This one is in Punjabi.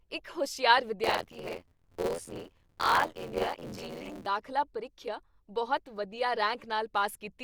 ਇੱਕ ਹੁਸ਼ਿਆਰ ਵਿਦਿਆਰਥੀ ਹੈ! ਉਸ ਨੇ ਆਲ ਇੰਡੀਆ ਇੰਜੀਨੀਅਰਿੰਗ ਦਾਖਲਾ ਪ੍ਰੀਖਿਆ ਬਹੁਤ ਵਧੀਆ ਰੈਂਕ ਨਾਲ ਪਾਸ ਕੀਤੀ।